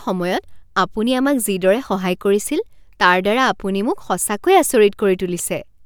সময়ত আপুনি আমাক যি দৰে সহায় কৰিছিল তাৰ দ্বাৰা আপুনি মোক সঁচাকৈয়ে আচৰিত কৰি তুলিছে!